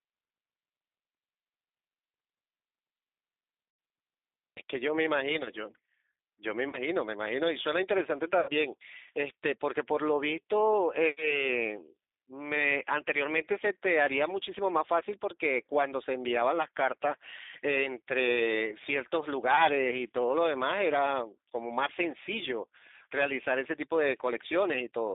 Es que yo me imagino, yo. Yo me imagino, me imagino, y suena interesante también, este, porque por lo visto, eh, me, anteriormente se te haría muchísimo más fácil porque cuando se enviaban las cartas eh, entre ciertos lugares y todo lo demás, era como más sencillo realizar ese tipo de colecciones y todo.